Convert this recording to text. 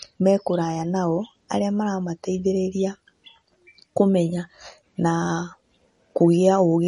me kũraya nao, arĩa maramateithĩrĩria kũmenya na kũgĩa ũgĩ